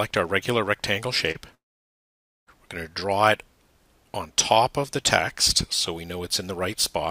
select our regular rectangle shape. We're going to draw it on top of the text so we know it's in the right spot.